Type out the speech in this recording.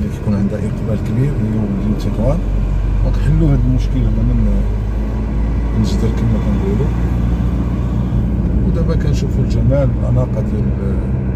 اللي كيكون عندها اقبال كبير اللي هو مدينه دونك حلوا هاد المشكل هذا من آه، الجدر كما كنقولوا ودابا كنشوفوا الجمال الاناقه ديال